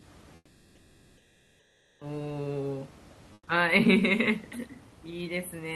おー。はい。いいです